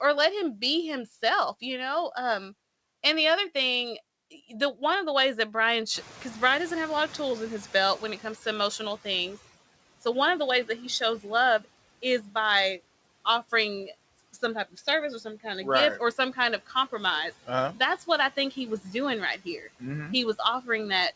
or let him be himself you know um and the other thing the one of the ways that brian because sh- brian doesn't have a lot of tools in his belt when it comes to emotional things so one of the ways that he shows love is by offering some type of service or some kind of right. gift or some kind of compromise. Uh-huh. That's what I think he was doing right here. Mm-hmm. He was offering that